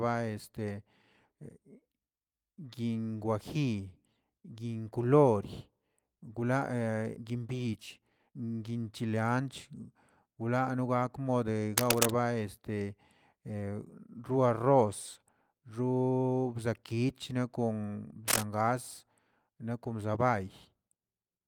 este yinꞌ wajiy, yinꞌ kolori, gulaa yinꞌ-yinꞌ bich, yinꞌ chile anch, wlaa no gak modə goroba este rroa arroz, xoo bzakich na kon bzan gass, na kon bzaa bay.